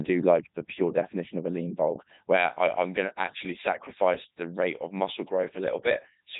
do like the pure definition of a lean bulk where I, I'm going to actually sacrifice the rate of muscle growth a little bit to